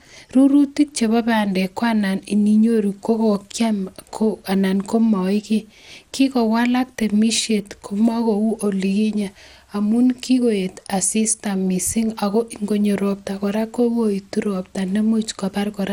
minutik chebo bandek koanan ininyoru kokokiam anan komoi kii, kikowalak temisiet komokou yukinyen amun kikoet asista missing ago ing'onyo robta kora koetu robta nemuch kobar kora